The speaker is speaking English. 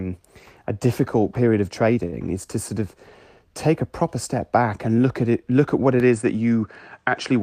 um, a difficult period of trading is to sort of take a proper step back and look at it look at what it is that you actually want to be